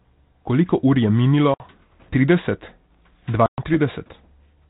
Koliko ur je minilo, trideset, dvaintrideset?